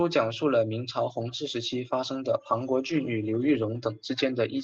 讲述了明朝弘治时期发生的庞国俊与刘玉蓉等之间一